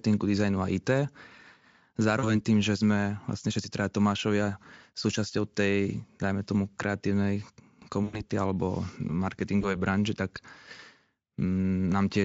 dizajnu a IT zároveň tým, že sme vlastne všetci teda Tomášovia súčasťou tej, dajme tomu, kreatívnej komunity alebo marketingovej branže, tak mm, nám